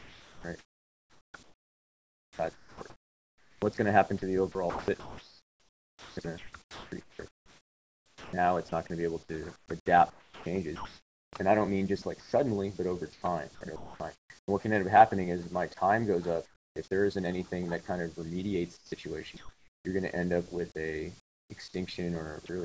right? That's important what's going to happen to the overall fitness? It's going to decrease, right? Because now it's not going to be able to adapt to new changes. And I don't mean just like suddenly, but over time, right? Over time. And what can end up happening is my time goes up. If there isn't anything that kind of remediates the situation, you're going to end up with a extinction or really